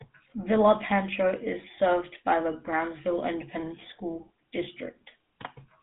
Villa Pancho is served by the Brownsville Independent School District.